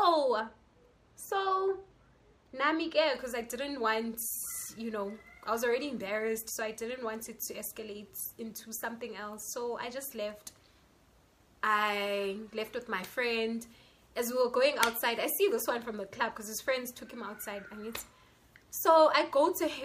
go. So, namike, because I didn't want, you know, I was already embarrassed, so I didn't want it to escalate into something else. So I just left. I left with my friend. As we were going outside, I see this one from the club because his friends took him outside and it's so I go to